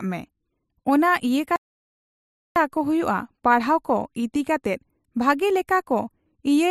ᱢᱮ ᱚᱱᱟ ᱤᱭᱟᱹ ᱠᱟᱛᱮ ᱟᱠᱚ ᱦᱩᱭᱩᱜᱼᱟ ᱯᱟᱲᱦᱟᱣ ᱠᱚ ᱤᱫᱤ ᱠᱟᱛᱮᱫ ᱵᱷᱟᱹᱜᱤ ᱞᱮᱠᱟ ᱠᱚ ᱤᱭᱟᱹᱭ